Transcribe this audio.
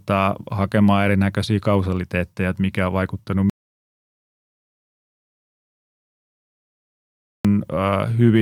tota, hakemaan erinäköisiä kausaliteetteja, että mikä on vaikuttanut on ö, hyvin,